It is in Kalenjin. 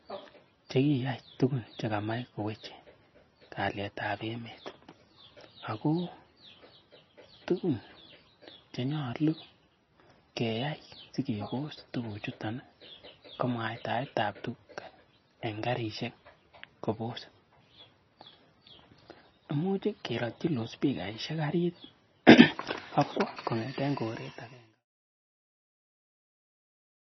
che kiyai tugun chekamach koweche kalyet ab emet, ago tuguk chenyolu keyai sikebos tuguuchuto ko mwaitaet ab tuguchu en karisiek kobos imuchi kerotyi loudspeaker karit ak kwo kong'eten koret agenge agoi age koyokto